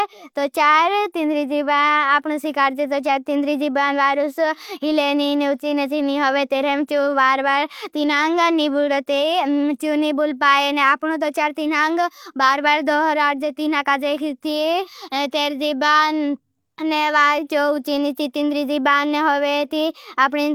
तो चार तीन्दरी जीबान आपनू सिखाड। जे तो चार तीन्दरी जीबान वारुस हिले नीने उची ने चीनी होवे। तेरें चु बार तीनांग निबुल ती चु निबुल पाए। और अपनू सो चार तीनांग बार बार दोहराड। जे तेर जीबान ने वाल चो उचीनी चीतिन्दरी। जीबान ने हो वेती आपने